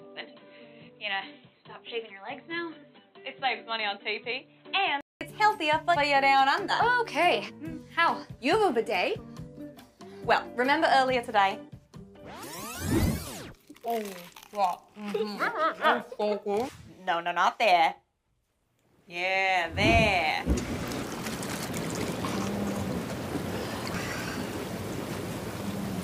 something. You know, stop shaving your legs now? it saves money on TP, and it's healthier for you down under. Okay, how? You have a bidet? Well, remember earlier today? Oh, wow. Mm -hmm. so No, no, not there. Yeah, there.